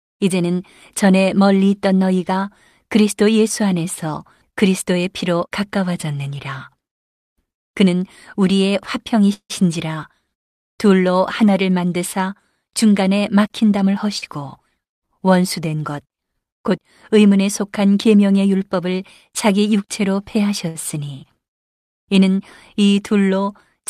이제는 전에 멀리 있던 너희가 그리스도 예수 안에서 그리스도의 피로 가까워졌느니라 그는 우리의 화평이신지라 둘로 하나를 만드사 중간에 막힌 담을 허시고 원수된 것곧 의문에 속한 계명의 율법을 자기 육체로 패하셨으니 이는 이 둘로